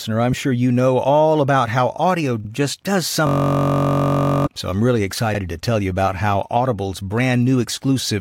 listener, I'm sure you know all about how audio just does something So I'm really excited to tell you about how Audible's brand new exclusive